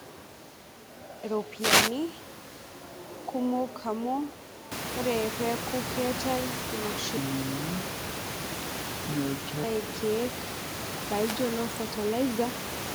ropiyani kumok amu ore peaku keetae imashinini neetae irkiek naijo lo fertiliser,